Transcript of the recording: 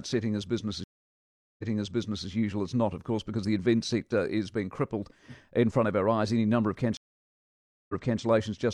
setting is business as usual, it's not, of course, because the event sector is being crippled in front of our eyes. Any number of cancellations just